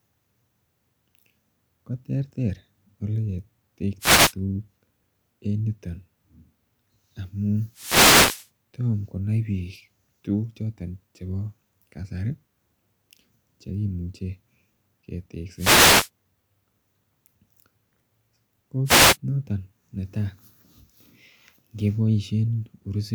ko terter oleke tech ta tuguk. En yuton amuun tomakonai bik tuguk choton en kasari chekimuche aketeksen, ko kit noton netai , ingeboisien urusik